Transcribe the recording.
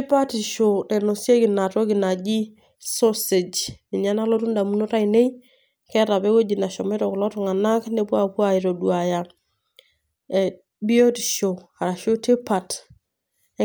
tipatisho nainosieki Ina toki naji sausage, ninye nalotu indamunot aainei. Keata opa ewueji nashomoito kulo tung'ana nepuo aapuo aitoduaya biotisho ashu tipat